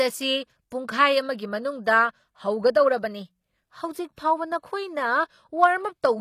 ꯑꯁꯤ ꯄꯨꯡꯈꯥꯏ ꯑꯃꯒꯤ ꯃꯅꯨꯡꯗ ꯍꯧꯒꯗꯧꯔꯕꯅꯤ ꯫ ꯍꯧꯖꯤꯛꯐꯧꯕ ꯅꯈꯣꯏꯅ ꯋ꯭ꯔꯝꯑꯞ